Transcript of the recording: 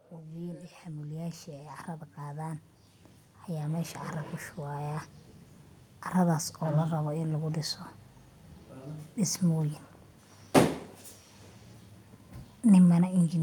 gari ay hamuliyadka carada qadaan aya mesha cara kushubi haya, caradas oo larawo ini ladiso, ama engineer